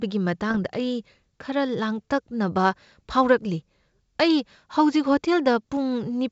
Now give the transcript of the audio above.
ꯃꯇꯥꯡꯗ ꯑꯩ ꯈꯔ ꯂꯥꯡꯇꯛꯅꯕ ꯐꯥꯎꯔꯛꯂꯤ꯫ ꯑꯩ ꯍꯧꯖꯤꯛ ꯍꯣꯇꯦꯜꯗ ꯄꯨꯡ